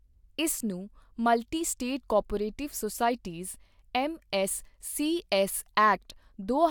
ਇਸ ਨੂੰ multi state cooperative societies MSCS act, ਦੋ